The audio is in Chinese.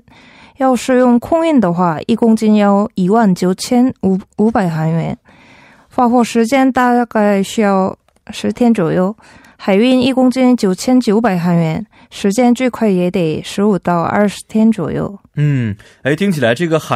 要是用空运的话，一公斤要一万九千五五百韩元，发货时间大概需要十天左右。海运一公斤九千九百韩元，时间最快也得十五到二十天左右。嗯，哎，听起来这个海